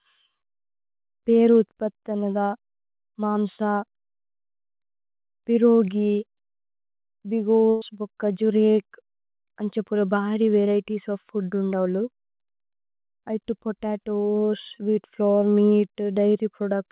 പേരു ഉത്പത്തനദ, മാമ്സ, പിരോഗി, ബിഗോസ്, ബുക്ക। ജുരേക്, അന്ഛ പുര ബഹരി വരിഏതിഏസ് ഓഫ് ഫൂദ്। ദുന്ദവുലു ഐതു potatoes wheat flour meat. Dairy products